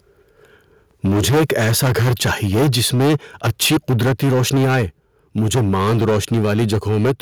"مجھے ایک ایسا گھر چاہیے جس میں اچھی قدرتی روشنی آئے؛ مجھے ماند روشنی والی جگہوں میں